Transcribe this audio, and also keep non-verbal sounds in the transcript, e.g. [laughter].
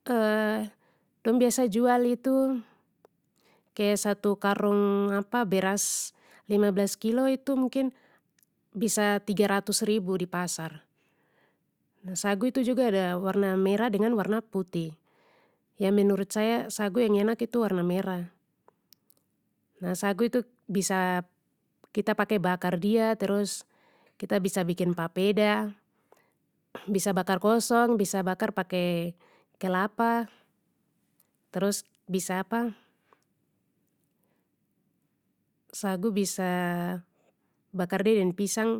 dong biasa jual itu kaya satu karung [hesitation] beras lima belas kilo itu mungkin bisa tiga ratus ribu di pasar, nah sagu itu juga ada warna merah dengan warna putih, ya menurut saya sagu yang enak itu warna merah. Nah sagu itu bisa, kita pake bakar dia terus kita bisa bikin papeda, bisa bakar kosong bisa bakar pake kelapa. Terus, bisa [hesitation] sagu bisa, bakar de deng pisang,